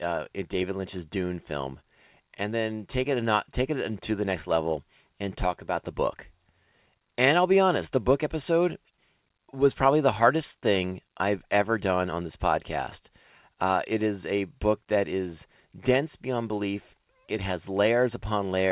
uh, in David Lynch's Dune film, and then take it a not take it into the next level and talk about the book. And I'll be honest, the book episode was probably the hardest thing I've ever done on this podcast. Uh, it is a book that is dense beyond belief. It has layers upon